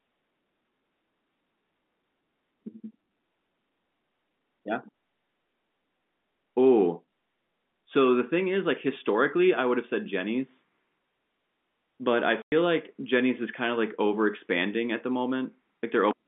Yeah. Oh, so the thing is, like historically, I would have said Jenny's, but I feel like Jenny's is kind of like over expanding at the moment. Like they're opening